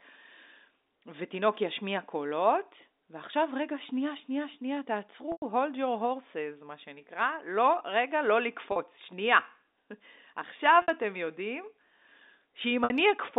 ותינוק ישמיע קולות, ועכשיו, רגע, שנייה, שנייה, שנייה, תעצרו, hold your horses, מה שנקרא. לא, רגע, לא לקפוץ, שנייה. עכשיו אתם יודעים שאם אני